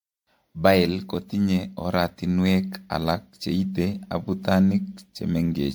Bile kotinye oratunwek alak cheite abutanik chemeng'ech